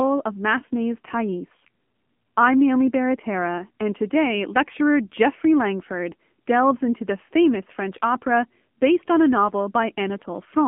role of Massenet's Thais. I'm Naomi Barratera, and today lecturer Jeffrey Langford delves into the famous French opera based on a novel by Anatole